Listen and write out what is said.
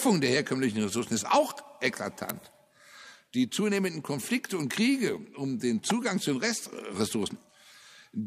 der herkömmlichen Ressourcen ist auch eklatant. Die zunehmenden Konflikte und Kriege um den Zugang zu den Restressourcen,